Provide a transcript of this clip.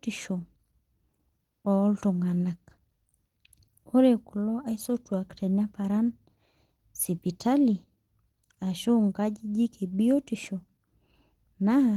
biotisho oltung'anak ore kulo aisotuak teneparan sipitali ashu inkajijik ebiotisho naa